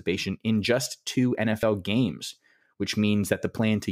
participation in just two NFL games, which means that the plan to